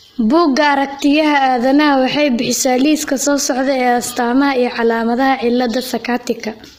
Bugga Aragtiyaha Aadanaha waxay bixisaa liiska soo socda ee astaamaha iyo calaamadaha cillada Sakatika.